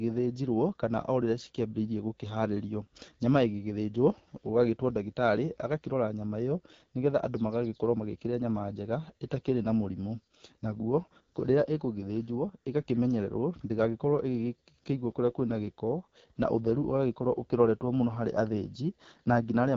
ĩgĩthĩnjirwo kana ũrĩrĩa cikĩambĩrĩirie gũkĩharĩrio. Nyama ĩgĩthĩnjwo gũgagĩtwo ndagĩtarĩ agakĩrora nyama ĩyo, nĩgetha andũ magakorwo makĩrĩa nyama njega ĩtakĩrĩ na mũrimũ. Naguo kũrĩa ĩgũgĩthĩnjwo ĩgakĩmenyererwo ndĩgagĩkorwo ĩkĩigwo kũrĩa kwĩna gĩko, na ũtheru ũgagĩkorwo ũroretwo mũno harĩ athĩnji na nginya arĩa